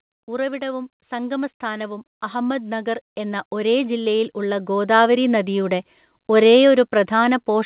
ഉറവിടവും സംഗമസ്ഥാനവും അഹമ്മദ്നഗർ എന്ന ഒരേ ജില്ലയിൽ ഉള്ള ഗോദാവരി നദിയുടെ ഒരേയൊരു പ്രധാന